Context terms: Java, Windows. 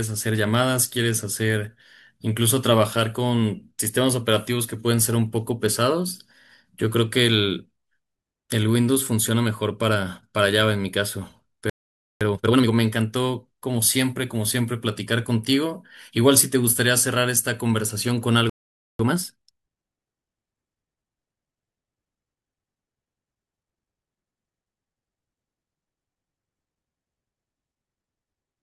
hacer llamadas, quieres hacer incluso trabajar con sistemas operativos que pueden ser un poco pesados. Yo creo que el, el Windows funciona mejor para, para Java en mi caso. Pero, pero bueno, amigo, me encantó, como siempre, como siempre, platicar contigo. Igual si te gustaría cerrar esta conversación con algo más,